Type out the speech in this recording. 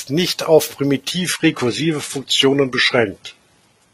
nicht auf primitiv-rekursive Funktionen beschränkt.